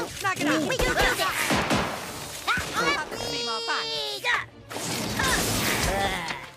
knock it off. We do i